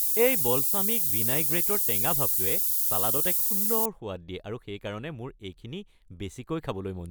এই বলছামিক ভিনাইগ্ৰেটৰ টেঙা ভাৱটোৱে চালাডত এক সুন্দৰ সোৱাদ দিয়ে আৰু সেইকাৰণে মোৰ এইখিনি বেছিকৈ খাবলৈ মন